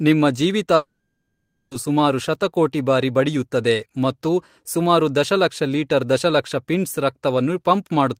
ನಿಮ್ಮ ಜೀವಿತಾವಧಿಯಲ್ಲಿ ಸುಮಾರು ಶತಕೋಟಿ ಬಾರಿ ಬಡಿಯುತ್ತದೆ ಮತ್ತು ಸುಮಾರು ದಶಲಕ್ಷ ಲೀಟರ್ ದಶಲಕ್ಷ ಪಿಂಟ್ಸ್ ರಕ್ತವನ್ನು ಪಂಪ್ ಮಾಡುತ್ತದೆ